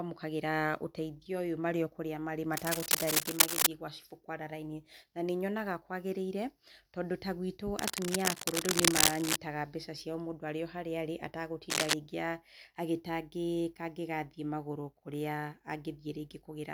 kwamũkĩra ũteithio ũyũ marĩ o kurĩa marĩ mategũtinda magĩthiĩ gwa cibũ kwara raini, na nĩnyonaga kwagĩrĩire tondũ ta gwĩtũ atumia akũrũ nĩ manyĩtaga mbeca ciao marĩ o harĩa marĩ atagũtinda rĩngĩ agĩtangĩka angĩgathiĩ magũrũ kũrĩa angĩthiĩ kũgĩra